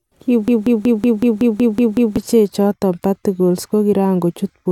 Kibwotyin keriche choton particles ko kiran kochut